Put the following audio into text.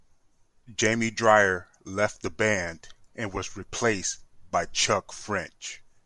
Jamie Drier left the band and was replaced by Chuck French.